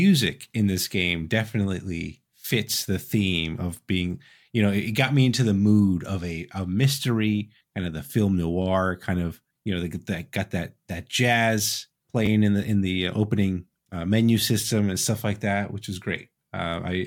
music in this game definitely fits the theme of being, you know, it got me into the mood of a, a mystery, kind of the film noir kind of, you know, that got that that jazz playing in the in the uh, opening uh, menu system and stuff like that, which was great. Uh, I,